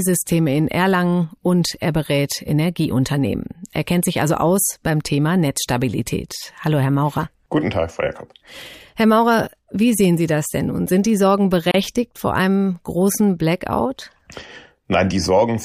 Energiesysteme in Erlangen und er berät Energieunternehmen. Er kennt sich also aus beim Thema Netzstabilität. Hallo, Herr Maurer. Guten Tag, Frau Jakob. Herr Maurer, wie sehen Sie das denn nun? Sind die Sorgen berechtigt vor einem großen Blackout? Nein, die Sorgen